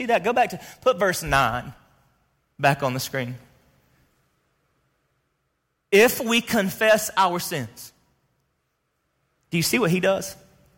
that? Go back to, put verse 9 back on the screen. If we confess our sins, do you see what he does?